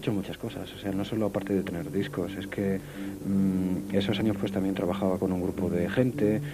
hecho muchas cosas, o sea, no solo aparte de tener discos, es que mm, esos años pues también trabajaba con un grupo de gente